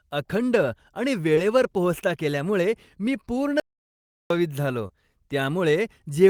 अखंड आणि वेळेवर पोहोचता केल्यामुळे मी पूर्णपणे प्रभावित झालो, त्यामुळे